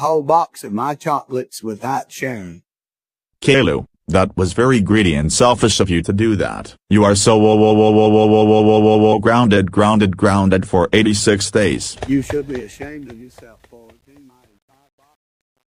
whole box of my chocolates without sharing. Caillou, that was very greedy and selfish of you to do that. You are so whoa whoa whoa whoa whoa whoa whoa whoa whoa grounded grounded grounded for 86 days. You should be ashamed of yourself for eating my entire box of chocolates